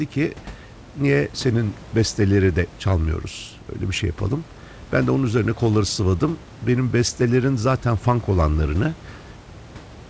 ki niye senin besteleri de çalmıyoruz? Öyle bir şey yapalım. Ben de onun üzerine kolları sıvadım. Benim bestelerin zaten funk olanlarını veyahut da funk